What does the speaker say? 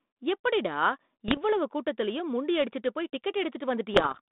எப்படிடா, இவ்வளவு கூட்டத்துலயும் முண்டியடிச்சிட்டு போய் டிக்கெட் எடுத்துட்டு வந்துட்டியா?